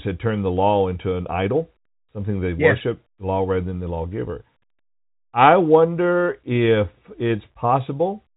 had turned the law into an idol, something they worshiped worship the law rather than the lawgiver. I wonder if it's possible